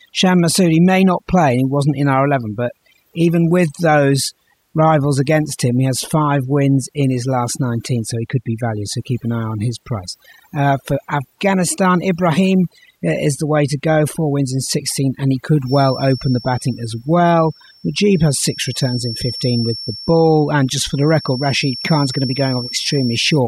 Shan Masudi may not play and he wasn't in our 11. But even with those rivals against him. He has five wins in his last 19, so he could be valued. So keep an eye on his price. Uh, for Afghanistan, Ibrahim uh, is the way to go. Four wins in 16, and he could well open the batting as well. Majib has six returns in 15 with the ball. And just for the record, Rashid Khan's going to be going off extremely short,